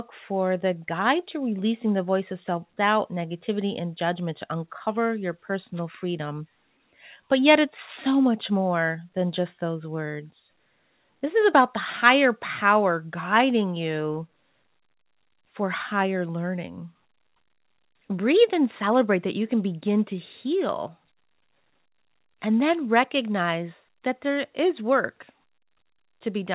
for the guide to releasing the voice of self doubt, negativity, and judgment to uncover your personal freedom. But yet, it's so much more than just those words. This is about the higher power guiding you for higher learning. Breathe and celebrate that you can begin to heal. And then recognize that there is work to be